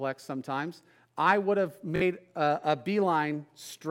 sometimes. I would have made a, a beeline straight